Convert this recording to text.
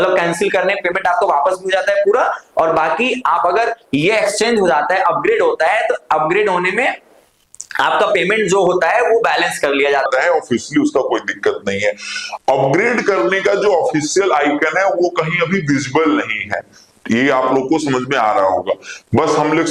मतलब कैंसिल करने पेमेंट आपको वापस मिल जाता है पूरा और बाकी आप अगर ये एक्सचेंज हो जाता है अपग्रेड होता है तो अपग्रेड होने में आपका पेमेंट जो होता है वो बैलेंस कर लिया जाता है ऑफिशियली उसका कोई दिक्कत नहीं है अपग्रेड करने का जो ऑफिशियल आइकन है वो कहीं अभी विजिबल नहीं है ये आप लोग को समझ में आ रहा होगा बस हम लोग